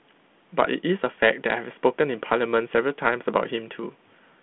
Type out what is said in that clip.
but IT is A fact that I have spoken in parliament several times about him too